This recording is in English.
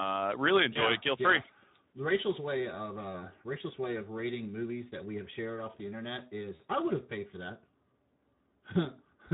uh, really enjoy yeah, it guilt free. Yeah. Rachel's way of uh, Rachel's way of rating movies that we have shared off the internet is I would have paid for that.